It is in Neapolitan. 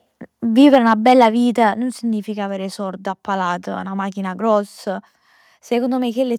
vivere 'na bella vita nun significa avere 'e sord a palate, 'na machina gross, secondo me chell è